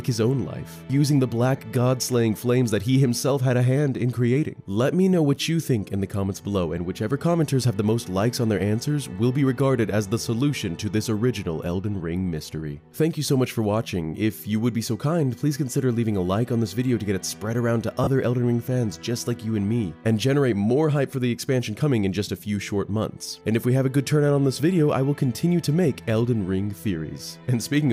his own life, using the black god-slaying flames that he himself had a hand in creating? Let me know what you think in the comments below, and whichever commenters have the most likes on their answers will be regarded as the solution to this original Elden Ring mystery. Thank you so much for watching. If you would be so kind, please consider leaving a like on this video to get it spread around to other Elden Ring fans just like you and me, and generate more hype for the expansion coming in just a few short months. And if we have a good turnout on this video, I will continue to make Elden Ring theories. And speaking